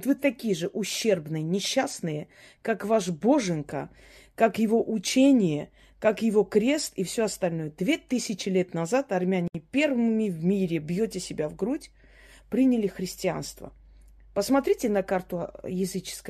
вы такие же ущербные, несчастные, как ваш боженька, как его учение, как его крест и все остальное. Две тысячи лет назад армяне первыми в мире, бьете себя в грудь, приняли христианство – Посмотрите на карту а, языческой